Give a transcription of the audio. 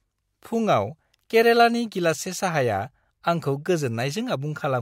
फुंआव केरेलानि गिलाससे साहाया आंखौ गोजोननायजों आबुं खालामो।